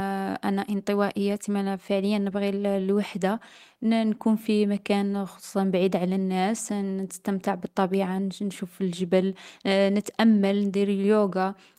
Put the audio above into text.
أنا انطوائية تسمالا فعليا نبغي الـ الوحدة، نـ نكون مكان خصوصا بعيد على الناس، نـ نستمتع بالطبيعة، نمشي نشوف الجبل، نتأمل، ندير اليوغا،